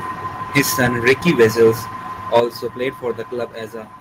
His son, Riki Wessels, also played for the club as a